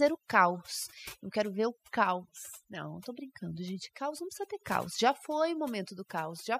o caos. Eu quero ver o caos. Não, eu tô brincando, gente. Caos não precisa ter caos. Já foi o momento do caos, já